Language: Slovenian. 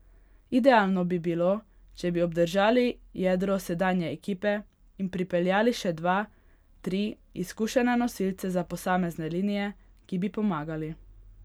Idealno bi bilo, če bi obdržali jedro sedanje ekipe in pripeljali še dva, tri izkušene nosilce za posamezne linije, ki bi pomagali.